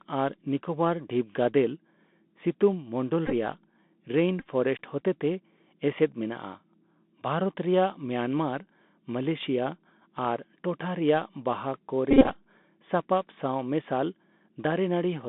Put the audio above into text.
ᱟᱨ ᱱᱤᱠᱳᱵᱚᱨ ᱰᱷᱤᱯᱜᱟᱫᱮᱞ ᱥᱤᱛᱩᱝᱢᱚᱱᱰᱚᱞ ᱨᱮᱭᱟᱜ ᱨᱮᱭᱤᱱ ᱯᱷᱚᱨᱮᱥᱴ ᱦᱚᱛᱮᱛᱮ ᱮᱥᱮᱫ ᱢᱮᱱᱟᱜᱼᱟ, ᱵᱷᱟᱨᱚᱛ ᱨᱮᱭᱟᱜ, ᱢᱟᱭᱟᱱᱢᱟᱨ, ᱢᱟᱞᱚᱭᱮᱥᱤᱭᱚ ᱟᱨ ᱴᱚᱴᱷᱟ ᱨᱮᱭᱟᱜ ᱵᱟᱦᱟ ᱠᱚ ᱨᱮᱭᱟᱜ ᱥᱟᱯᱟᱵ ᱥᱟᱶ ᱢᱮᱥᱟᱞ ᱫᱟᱨᱮᱱᱟᱹᱲᱤ